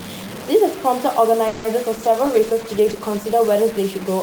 this has prompted organisers of several races today to consider whether they should go